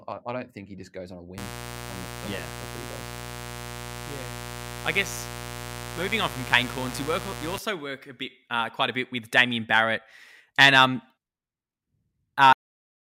I, I, don't think he just goes on a whim on the, the yeah. stuff that he does. Yeah, I guess moving on from Kane Cornes, you work you also work a bit, uh, quite a bit with Damien Barrett, and um, uh, described